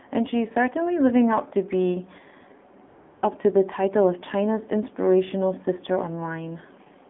and she is certainly living up to be of to the title of China's inspirational sister online